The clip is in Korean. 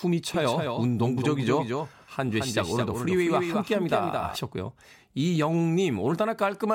차요. 운동 부족이죠. 한 주의 시작 오늘도 프리웨이와 함께합니다 하셨고요. 이영님 오늘따라 깔끔한